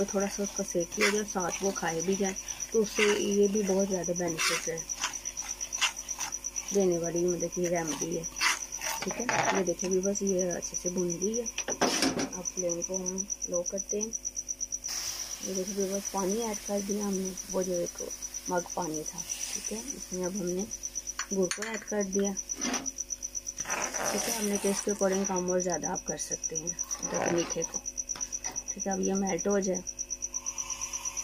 थोड़ा सा उसका सेक हो जाए साथ वो खाए भी जाए तो उससे ये भी बहुत ज़्यादा बेनिफिट है देने वाली मतलब कि रेमडी है ठीक है ये देखिए भी बस ये अच्छे से भून गई है अब फ्लेम को हम लो करते हैं ये देखिए भी बस पानी ऐड कर दिया हमने वो जो एक मग पानी था ठीक है इसमें अब हमने गुड़ को ऐड कर दिया ठीक है हमने टेस्ट के अकॉर्डिंग कम और ज़्यादा आप कर सकते हैं मतलब मीठे को ठीक है अब ये मेल्ट हो जाए